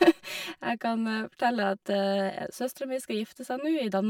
jeg kan fortelle at søstera mi skal gifte seg nu, i